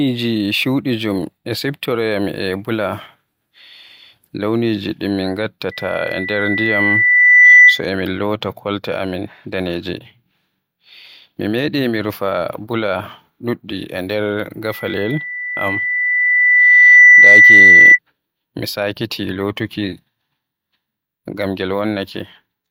Launiji Shudijum e siftoroyam e blur, launiji di min ngatata e nder ndiyam so e min lota kolte amin daneje. Mi medi mi rufa blur duddi e nder gafaleyel am, daki mi sakiti lotuki, ngam ngel wonnake.